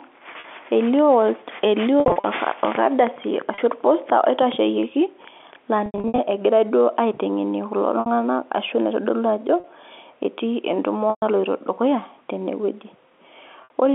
elio orkadasi ashu or poster oitasheyieki, la ninye egirai duo aiteng'enie kulo tung'anak ashu naitodolu ajo, etii entumo naloito dukuya, tenewueji. Ore